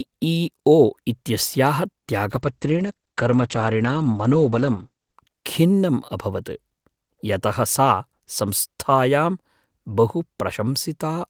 CEO. इत्यस्याः त्यागपत्रेण कर्मचारिणां मनोबलं खिन्नम् अभवत्, यतः सा संस्थायां बहु प्रशंसिता